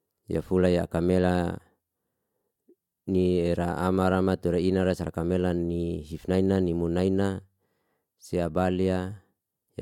ya fulay ya kamela. Nira amara tu inara sar safkamenani ifnai nani munaina, si baliya